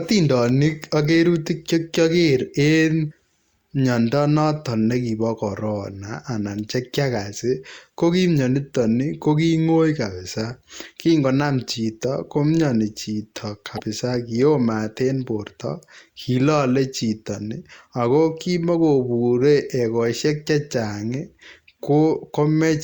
Atindonik ak kerutik che kyoker en miondo noton ne kibo Corona anan che kyakas ii, ko ki mioniton ii, ko ki ngoi kabisa, ki ngonam chito komioni chito kabisa kio mat en borta, kilole chiton ii, ako kimokobure ekosiek che chang ii kome